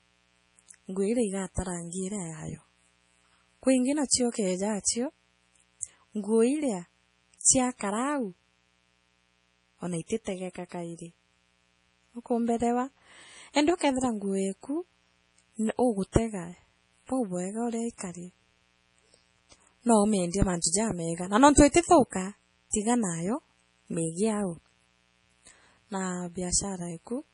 nguu iria igaata rang iria yaayo kwi ingi naachio riuga achip nguu igaato chiakara au ona ititegeka kairi, nukumberewa, indi ukeethirwa ngu eeku nne ugutega buubwega uria ikari, noomiendie mantu jameega na nontu itithuuka tiganayo miige au naa biashara eeka